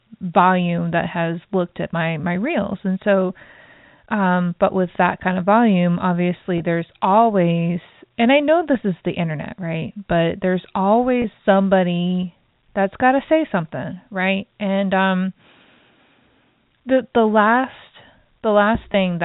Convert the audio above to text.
volume that has looked at my my reels and so um, but with that kind of volume obviously there's always and i know this is the internet right but there's always somebody that's got to say something right and um the the last the last thing